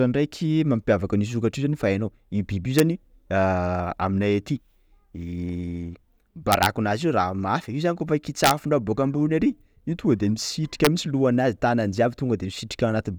ndraiky mampiavaka an io zany fa hainao, io biby io zany ah aminay aty, barakonazy io raha mafy, io zany kôfa kitsafinao bôka ambony ary? io tonga de misitrika mintsy lohanazy tanany jiaby tonga misitrika anatiny